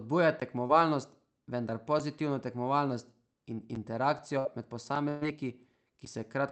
Spodbuja tekmovalnost, vendar pozitivno tekmovalnost in interakcijo med posamezniki, ki se